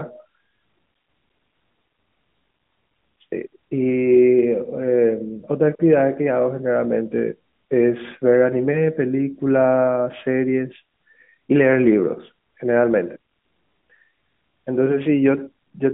Y eh, otra actividad que hago generalmente es ver anime, películas, series y leer libros, generalmente. Entonces, sí, yo, yo